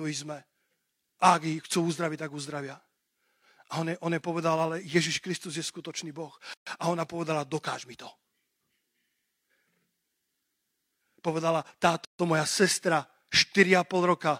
hinduizme. A ak ich chcú uzdraviť, tak uzdravia. A on, je, on je povedal, ale Ježiš Kristus je skutočný Boh. A ona povedala, dokáž mi to. Povedala, táto moja sestra 4,5 roka